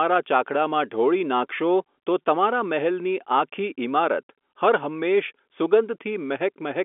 તમારા ચાકડામાં ઢોળી નાંખશો, તો તમારા મહેલની આખી ઈમારત, હરહંમેશ સુગંધથી મહેક મહેક